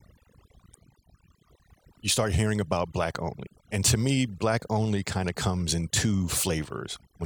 you start hearing about black only. And to me, black only kind of comes in two flavors when